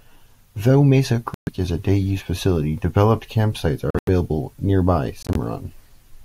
Though Mesa Creek is a day-use facility, developed campsites are available at nearby Cimarron.